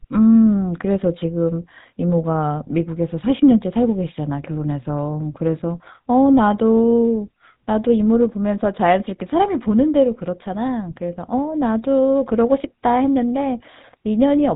음, 그래서 지금 이모가 미국에서 40년째 살고 계시잖아, 결혼해서. 그래서, 어, 나도, 나도 이모를 보면서 자연스럽게 사람이 보는 대로 그렇잖아. 그래서, 어, 나도 그러고 싶다 했는데, 인연이